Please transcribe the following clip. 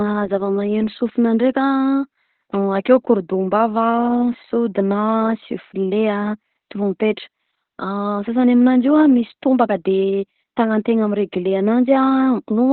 zava-magnegno sofina ndraika a: akeo korodom-bava, sodina a, sifflet a, trompetra, sasany misy aminanjy io misy tombaka de tagnantegna miregle ananjy no